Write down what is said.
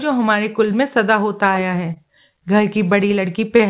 जो हमारे कुल में सदा होता आया है घर की बड़ी लड़की